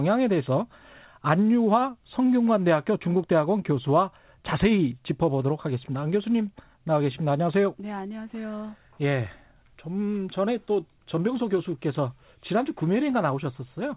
영향에 대해서 안유화 성균관대학교 중국대학원 교수와 자세히 짚어보도록 하겠습니다. 안 교수님 나와 계십니다. 안녕하세요. 네, 안녕하세요. 예. 좀 전에 또 전병소 교수께서 지난주 금요일인가 나오셨었어요.